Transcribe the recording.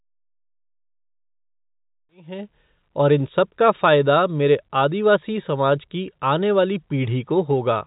उच्च शिक्षा के लिए व्यवस्थाएँ हैं, और इन सबका फायदा मेरे आदिवासी समाज की आनेवाली पीढ़ी को होगा।